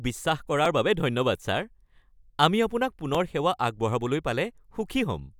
বিশ্বাস কৰাৰ বাবে ধন্যবাদ ছাৰ। আমি আপোনাক পুনৰ সেৱা আগবঢ়াবলৈ পালে সুখী হ'ম।